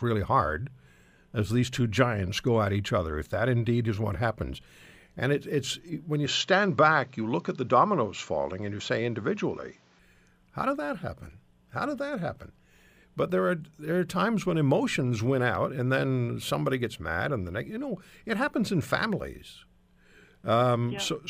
really hard as these two giants go at each other, if that indeed is what happens. And it, it's when you stand back, you look at the dominoes falling and you say individually, how did that happen? How did that happen? But there are there are times when emotions win out, and then somebody gets mad, and the next, you know, it happens in families. Um, yeah. So